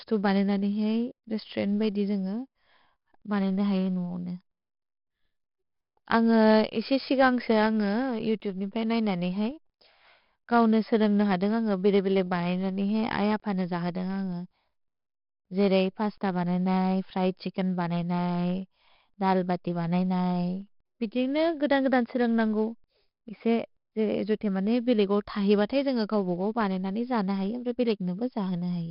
उस्तु बनेन् न नि है। रेस्तौरन्त् बै दि जेन्ग् बनेन् न है। अन्ग् इसिसि गन्ग्से अन्ग् योउतुबे नि बै नैन नि है। कौने सरन्ग् न हद न्ग बिल-बिल बहैन् न नि है। अय पन ज हद न्ग। जेरै पस्त बनेन् नै। फ्रिएद् छिच्केन् बनेन् नै। दल् बति बनेन् नै। भिकिन् न गदन्-गदन् सरन्ग् नन्गु।